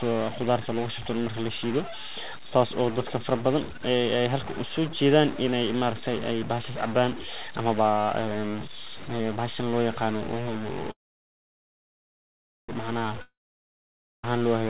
ah, qodaarta lagu shubto marka la shiidoo. Taas oo dadka farabadan, ah, ay halku usoo jeedaan inay ma araktii ay bahashan cabbaan ama ba, ah, bahashan loo yaqaano, oh, macanaha, han loo